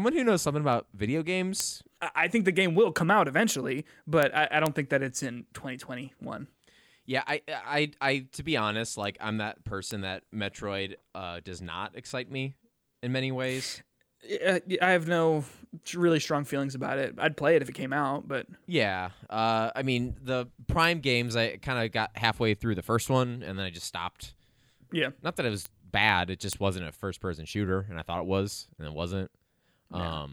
who knows something about video games, I, think the game will come out eventually, but I, I don't think that it's in 2021. Yeah, I, I, I, to be honest, like I'm that person that Metroid uh, does not excite me in many ways. I have no really strong feelings about it. I'd play it if it came out, but yeah. Uh, I mean, the Prime games, I kind of got halfway through the first one, and then I just stopped. Yeah, not that I was bad. It just wasn't a first person shooter, and I thought it was, and it wasn't. Yeah.